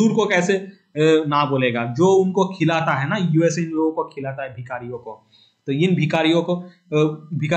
को कैसे ना बोलेगा जो उनको खिलाता है ना यूएस इन लोगों को खिलाता है भिखारियों को तो इन भिखारियों को भिखारी